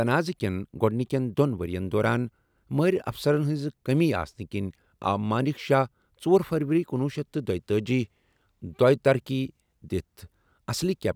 تنعاضہٕ كین گوڈنكین دو٘ن ورِین دوران مٲہِرافسَرن ہِنٛزِ کٔمی آسنہٕ کِنۍ، آو مانِك شاہ ژور فروری کنوُہ شیتھ تہٕ دۄتأجی دوہ طرقی دِتھ اصلی